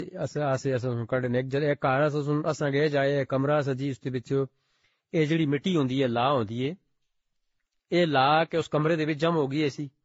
اس آسے اس سن کڑنے۔ ایک کارہ سن آساں گئے جائے۔ ایک کمرہ سا جی اس تے وچوں۔ اے جڑی مٹی ہوندی ہے لاہ ہوندی ہے۔ اے لاہ کے اس کمرے دے وچ جم ہو گئی ہے سی۔